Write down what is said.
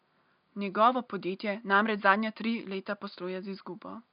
Njegovo podjetje namreč zadnja tri leta posluje z izgubo.